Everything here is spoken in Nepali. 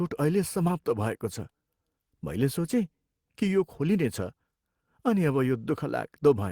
छुट अहिले समाप्त भएको छ। मैले सोचेँ कि यो खोलिनेछ अनि अब यो दुःखलाग्दो